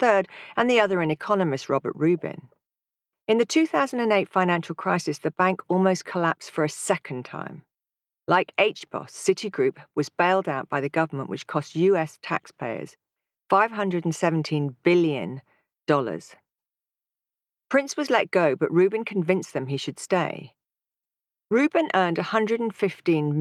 III, and the other an economist, Robert Rubin. In the 2008 financial crisis, the bank almost collapsed for a second time. Like HBOS, Citigroup was bailed out by the government, which cost US taxpayers $517 billion Prince was let go, but Rubin convinced them he should stay. Rubin earned $115